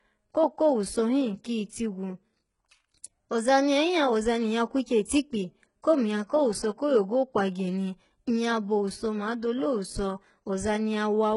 ko ko owuso hin kiyi tigwu ozani ya yuu ya woza ni nyya kwukye itikpi, ko min ya ko owuso ko yogo kwagye ni, nyya bo owusa ma adole owuso, oza ni ya wa